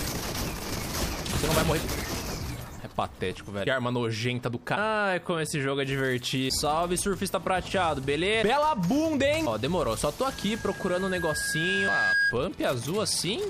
Você não vai morrer. É patético, velho. Que arma nojenta do cara. Ai, como esse jogo é divertido. Salve, surfista prateado, beleza? Bela bunda, hein? Ó, demorou. Só tô aqui procurando um negocinho. Ah, pump azul assim? O